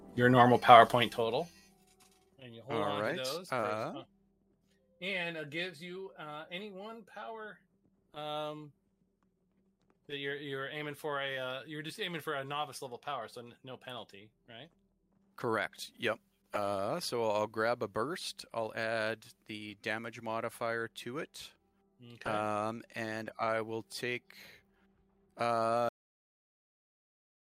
your normal PowerPoint total, and you hold All on right. to those. Uh-huh. And it gives you uh, any one power um, that you're you're aiming for a uh, you're just aiming for a novice level power, so n- no penalty, right? Correct. Yep. Uh, so I'll grab a burst. I'll add the damage modifier to it. Okay. Um, and I will take. Uh, three